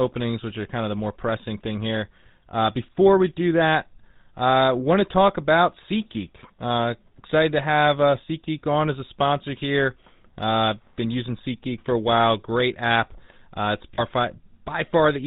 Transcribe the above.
openings, which are kind of the more pressing thing here. Uh, before we do that, I uh, want to talk about SeatGeek. Uh, excited to have uh, SeatGeek on as a sponsor here. Uh, been using SeatGeek for a while. Great app. Uh, it's bar fi- by far the